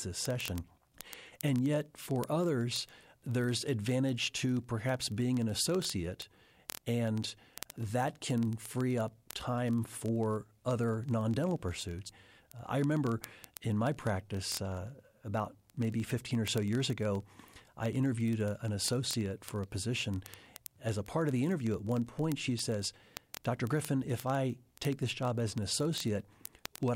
this session. And yet, for others, there's advantage to perhaps being an associate, and that can free up time for other non dental pursuits. Uh, I remember in my practice uh, about maybe 15 or so years ago, I interviewed a, an associate for a position. As a part of the interview, at one point she says, Dr. Griffin, if I take this job as an associate, would